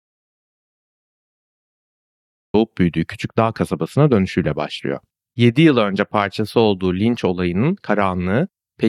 doğup büyüdüğü küçük dağ kasabasına dönüşüyle başlıyor. 7 yıl önce parçası olduğu linç olayının karanlığı,